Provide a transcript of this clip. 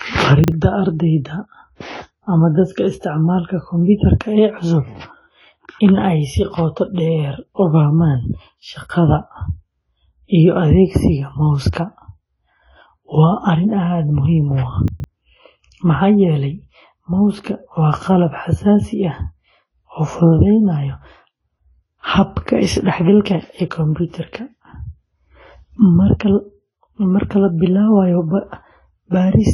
Baridda ardayda ama dadka isticmaala kombiyuutarka ee cusub in ay si qoto dheer u fahmaan shaqada iyo adeegsiga mouska waa arrin aad muhiim u ah, maxaa yeelay mousku waa qalab xasaasi ah oo fududeynaya habka isdhexgalka ee kombiyuutarka. Marka la bilaabayo barista,